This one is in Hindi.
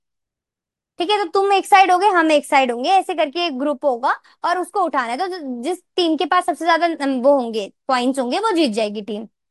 ठीक है तो तुम एक साइड होगे हम एक साइड होंगे ऐसे करके एक ग्रुप होगा और उसको उठाना है तो जो- जिस टीम के पास सबसे ज्यादा नम- वो होंगे पॉइंट्स होंगे वो जीत जाएगी टीम